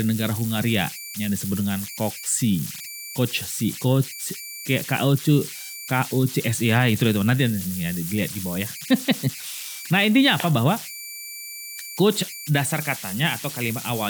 negara Hungaria yang disebut dengan koksi. Coach si coach kayak K O C K O C I itu itu nanti ya dilihat di bawah ya. nah, intinya apa bahwa Coach, dasar katanya atau kalimat awalnya